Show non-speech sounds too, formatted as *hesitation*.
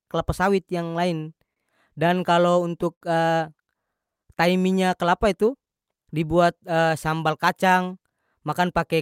kelapa sawit yang lain dan kalo untuk *hesitation* tai minya kalapa itu dibuat *hesitation* sambal kacang makan pake